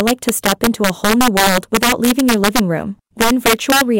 like to step into a whole new world without leaving your living room, then virtual